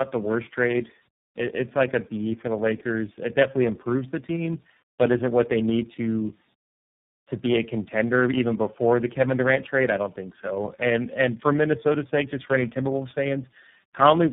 not the worst trade. It, it's like a B for the Lakers. It definitely improves the team, but is it what they need to? to be a contender even before the Kevin Durant trade? I don't think so. And and for Minnesota's sake, just for any Timberwolves fans, Conley